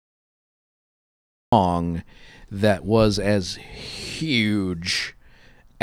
song that was as huge